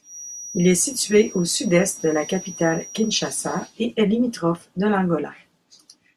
Il est situé au sud-est de la capitale Kinshasa et est limitrophe de l'Angola.